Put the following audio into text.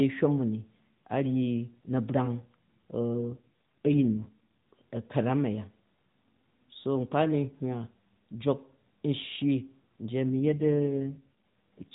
ahyok u m a ryyi na brang ayin karam aya so nkpa n nug hywa jok u shyi iyi mi yet